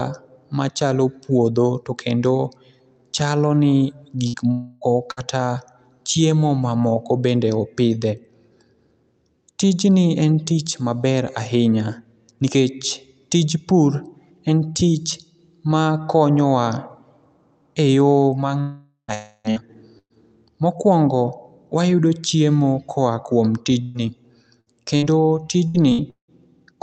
machalo puodho to kendo chalo ni gik kata chiemo mamoko bende opidhe. Tijni en tich maber ahinya nikech tij pur en tich makonyowa e yo mang'eny ahinya .Mokwongo wayudo chiemo koa kuom tijni kendo tijni